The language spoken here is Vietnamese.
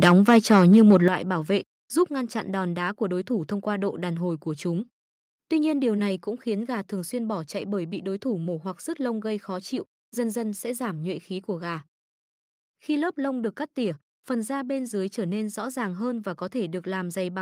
đóng vai trò như một loại bảo vệ, giúp ngăn chặn đòn đá của đối thủ thông qua độ đàn hồi của chúng. Tuy nhiên điều này cũng khiến gà thường xuyên bỏ chạy bởi bị đối thủ mổ hoặc rứt lông gây khó chịu, dần dần sẽ giảm nhuệ khí của gà. Khi lớp lông được cắt tỉa, phần da bên dưới trở nên rõ ràng hơn và có thể được làm dày bằng